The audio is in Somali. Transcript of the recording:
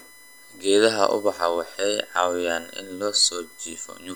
Geedaha ubaxa waxay caawiyaan in la soo jiito